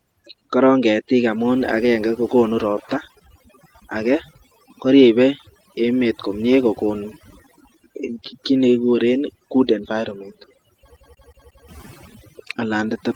koron getik amun agenge kokonubrobta age koribe emet komie kokon kit nekikuren good environment anan atebto